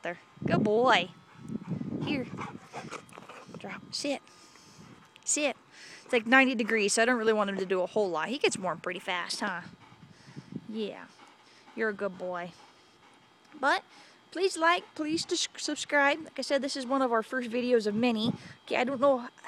there. Good boy. Here. Drop. Sit. Sit. It's like 90 degrees, so I don't really want him to do a whole lot. He gets warm pretty fast, huh? Yeah, you're a good boy. But please like, please subscribe. Like I said, this is one of our first videos of many. Okay, I don't know